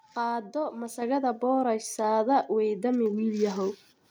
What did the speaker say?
Qaado masagada boorash saada wey damee wilyahow